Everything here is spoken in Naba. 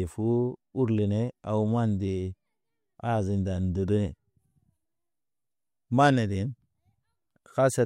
fu uglene aw man nde, azen ndan ndedeɲen. Mane den kasatan